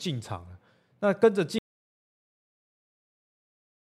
进场了，那跟着进